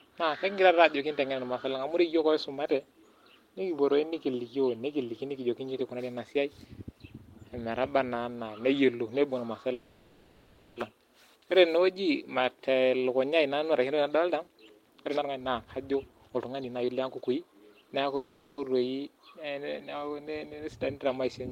naa kegira taa ajo kinteng'en imaasai lang' amu oree iyok oisumate nekipuo toi nikilikioo nikiliki iji tii eikunari ena siai emetaba naa enaa neyiolou neibung irmaasai lang' ore ene weji tee lukunya aii nanu kitau kadolita ore ele tungani ajo oltungani najii nekuu toi nesidanu taa maisha